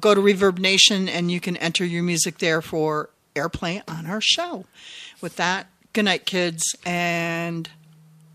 go to ReverbNation and you can enter your music there for airplay on our show. With that, good night, kids. And